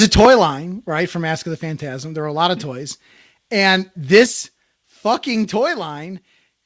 a toy line, right, from *Mask of the Phantasm. There are a lot of toys, and this fucking toy line,